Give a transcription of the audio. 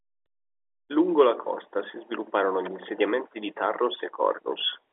Lungo la costa si svilupparono gli insediamenti di Tharros e Cornus.